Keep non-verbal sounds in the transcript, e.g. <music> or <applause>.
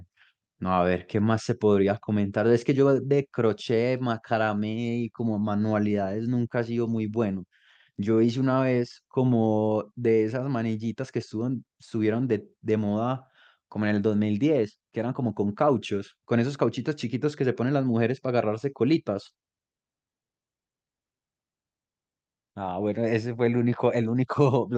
No, a ver, ¿qué más se podría comentar? Es que yo de crochet, macramé y como manualidades nunca he sido muy bueno. Yo hice una vez como de esas manillitas que estuvieron, estuvieron de, de moda como en el 2010 que eran como con cauchos, con esos cauchitos chiquitos que se ponen las mujeres para agarrarse colitas. Ah, bueno, ese fue el único, el único, <laughs>